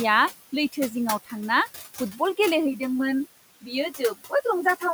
मैया लैथो जिङाव थांना फुटबल गेलेहैदोंमोन। बेयो जोबोद रंजाथावमोन।